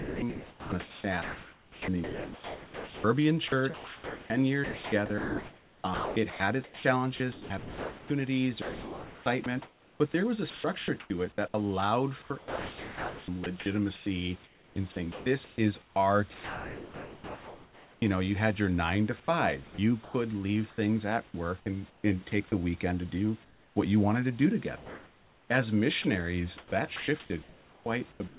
serving on a staff here in the United States at a suburban church for 10 years together. Um, it had its challenges, it had its opportunities, there's a lot of excitement, but there was a structure to it that allowed for us to have some legitimacy in saying, This is our time as a couple. Yeah. You know, you had your nine to five, you could leave things at work and, and take the weekend to do what you wanted to do together as missionaries, that shifted quite a